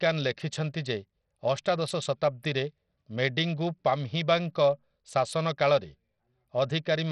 ଲେଖିଛନ୍ତି ଯେ ଅଷ୍ଟାଦଶ ଶତାବ୍ଦୀରେ ମେଡିଙ୍ଗୁ ପାମ୍‌ହିବାଙ୍କ ଶାସନ କାଳରେ ଅଧିକାରୀମାନେ